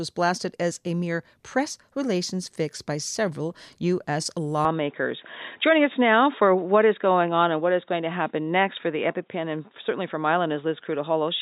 was blasted as a mere press relations fix by several U.S. lawmakers. Joining us now for what is going going on and what is going to happen next for the EpiPen and certainly for Mylan is Liz Krutoholow.